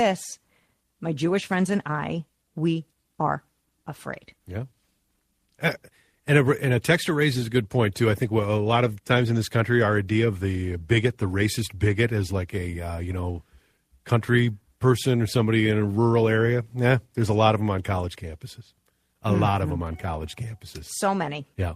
this my Jewish friends and I we are afraid. Yeah. Uh, and a, and a texter raises a good point too. I think well, a lot of times in this country, our idea of the bigot, the racist bigot, is like a uh, you know country person or somebody in a rural area. Yeah, there's a lot of them on college campuses. A mm-hmm. lot of them on college campuses. So many. Yeah,